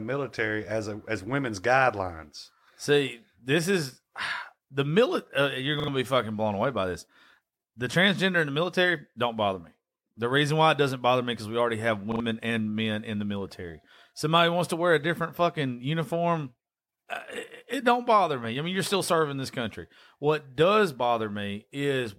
military as a, as women's guidelines. See, this is the military uh, you're going to be fucking blown away by this. The transgender in the military don't bother me. The reason why it doesn't bother me because we already have women and men in the military. Somebody wants to wear a different fucking uniform. Uh, it, it don't bother me. I mean, you're still serving this country. What does bother me is